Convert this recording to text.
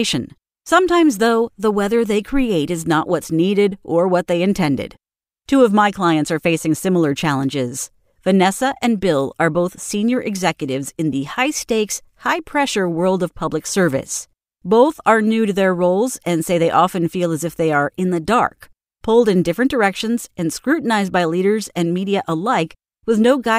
Sometimes, though, the weather they create is not what's needed or what they intended. Two of my clients are facing similar challenges. Vanessa and Bill are both senior executives in the high stakes, high pressure world of public service. Both are new to their roles and say they often feel as if they are in the dark pulled in different directions and scrutinized by leaders and media alike with no